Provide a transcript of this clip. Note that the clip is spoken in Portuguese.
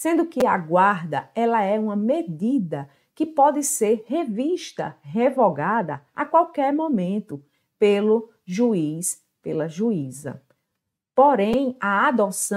sendo que a guarda, ela é uma medida que pode ser revista, revogada a qualquer momento pelo juiz pela juíza. Porém, a adoção,